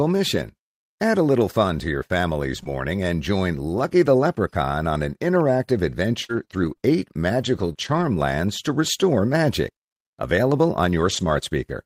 Mission. Add a little fun to your family's morning and join Lucky the Leprechaun on an interactive adventure through eight magical charm lands to restore magic. Available on your smart speaker.